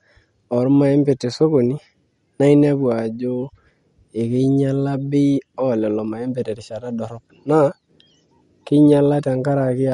ormaembe tesokoni naa inepu ajo ekinyiala bei oolelo maembe terishata dorrop naa tenepori